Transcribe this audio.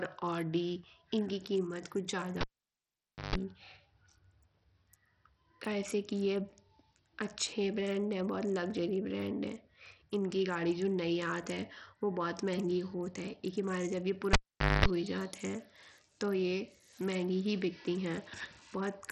ऑडी इनकी कीमत कुछ ज़्यादा हेगी। कय से कि ये अच्छे ब्रैंड हैं, बहुत लक्ज़री ब्रैंड हैं। इनकी गाड़ी जो नई आती हैं वो बहुत महँगी होत हैं। एके मारे जब जा पुरानी हुइ जाती है तो ये महँगी ही बिकती हैं। बहुत